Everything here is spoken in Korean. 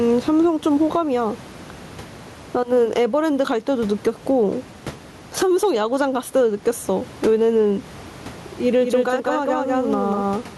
음, 삼성 좀 호감이야. 나는 에버랜드 갈 때도 느꼈고 삼성 야구장 갔을 때도 느꼈어. 얘네는 일을 좀 깔끔하게 하는구나.